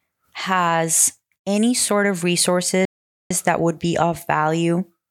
has any sort of resources that would be of value